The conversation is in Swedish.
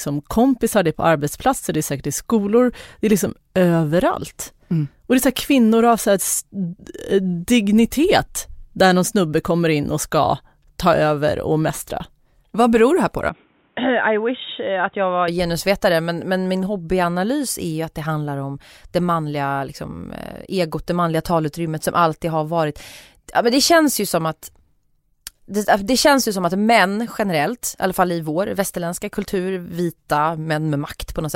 liksom kompisar, det är på arbetsplatser, det är säkert i skolor. Det är liksom överallt. Mm. Och det är så kvinnor av så här, eh, dignitet där någon snubbe kommer in och ska ta över och mästra. Vad beror det här på då? I wish eh, att jag var genusvetare men, men min hobbyanalys är ju att det handlar om det manliga liksom, eh, egot, det manliga talutrymmet som alltid har varit. Ja, men det känns ju som att det, det, känns ju som att män generellt, i alla fall i vår västerländska kultur, vita män med makt på något